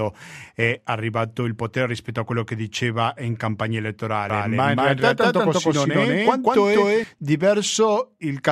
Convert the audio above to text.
è arrivato il potere rispetto a quello che diceva in campagna elettorale, ma in realtà tanto così non è. Quanto è diverso il